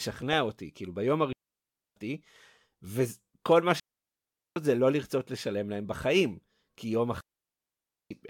לשכנע אותי, כאילו ביום הראשון אמרתי, וכל מה שהם זה לא לרצות לשלם להם בחיים. כי יום אחרי